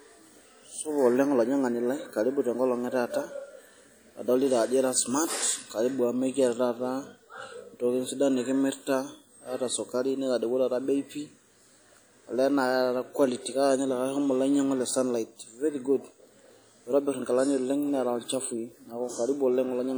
Supa oleng' olainyang'ani lai. Karibu tenkolong' etaata. Kadolita ajo ira smart. Karibu amu ekiata taata, ntokiting' sidan nikimirita. Aata sukari, netadowuo taata bei pi. Ele na kaata quality ,kaata nye likae omo lainyang'ua le sunlight, very good. Kitobirr inkilani oleng' neraa ilchafuii. Neeku karibu olainyang'ani